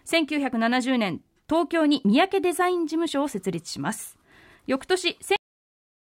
1970年東京に三宅デザイン事務所を設立します翌年1971